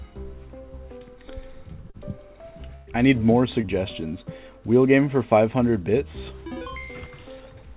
I need more suggestions. Wheel game for 500 bits?